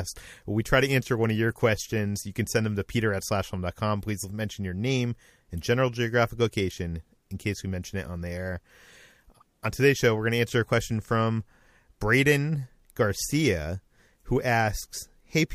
we try to answer one of your questions. You can send them to peter at slashfilm.com. Please mention your name and general geographic location in case we mention it on the air. On today's show, we're going to answer a question from Braden Garcia, who asks, Hey